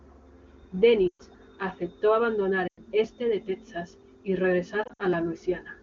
Denis aceptó abandonar el este de Texas y regresar a la Luisiana.